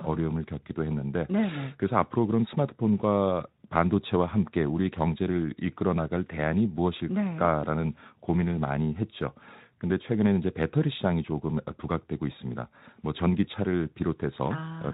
아. 어려움을 겪기도 했는데 네네. 네. 그래서 앞으로 그럼 스마트폰과 반도체와 함께 우리 경제를 이끌어 나갈 대안이 무엇일까라는 네. 고민을 많이 했죠. 근데 최근에는 이제 배터리 시장이 조금 부각되고 있습니다. 뭐 전기차를 비롯해서 아, 어,